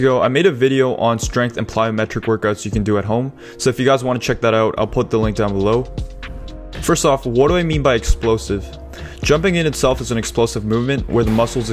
ago I made a video on strength and plyometric workouts you can do at home, so if you guys want to check that out I'll put the link down below. First off, what do I mean by explosive? Jumping in itself is an explosive movement where the muscles